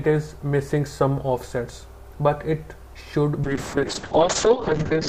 it is missing some offsets, but it should be fixed. Also, as you can